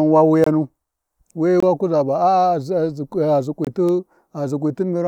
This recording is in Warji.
wuyanu, wey wa kuʒa Va a,a ʒhikwiti miran